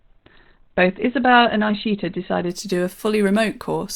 Both Isabel and Isheeta decided to do a fully remote course